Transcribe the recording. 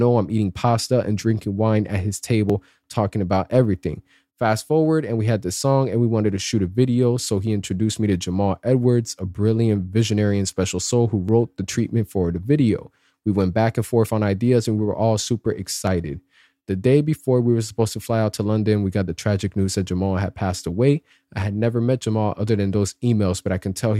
know, I'm eating pasta and drinking wine at his table, talking about everything. Fast forward, and we had this song, and we wanted to shoot a video. So he introduced me to Jamal Edwards, a brilliant visionary and special soul who wrote the treatment for the video. We went back and forth on ideas, and we were all super excited. The day before we were supposed to fly out to London, we got the tragic news that Jamal had passed away. I had never met Jamal other than those emails, but I can tell he